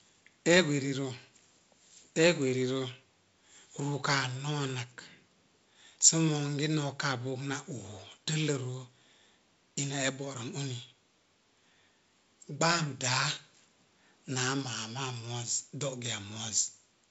Ee gwerirə, ee gwerirə, ruukaa noonak, sə monge nookaa book na oo dəllə roo. Ina e be̱'rən uni, gbaam daa naa maama mo̱e̱z, do̱'siya mo̱e̱z